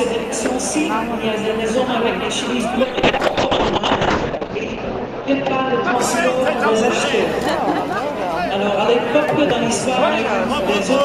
direction ci il y a des maisons avec des chemises bleues et des pantalons noirs et peut-être de transport pour les acheter. Alors, à l'époque, dans l'histoire, des